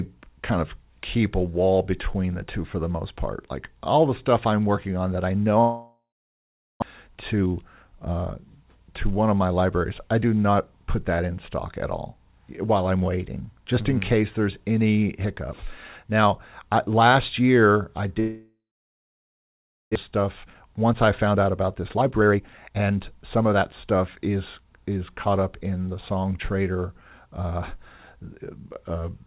kind of keep a wall between the two for the most part. Like all the stuff I'm working on that I know to uh, to one of my libraries, I do not put that in stock at all while I'm waiting, just mm-hmm. in case there's any hiccup. Now, I, last year I did stuff once I found out about this library, and some of that stuff is is caught up in the song trader. Uh, uh,